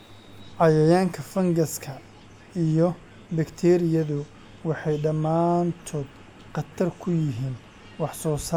Cayayaanka, fangaska, iyo bakteeriyadu waxay dhammaantood khatar ku yihiin wax soo